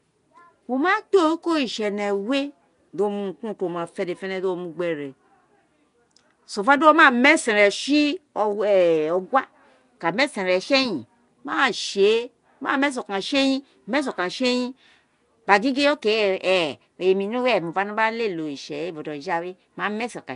wo makpé oruko̱ oritse ene wé dio mube urun ki urun tri wo ma fe dede gbe re so far ma mu esen re̱n si o̱gha, maá mûû si e̱yin mamu esen okan si eyin gba gih gih emi ni uwe moka mo̱ gba lélé oritse̱ bo̱jo̱ gbareé ma mu esen okan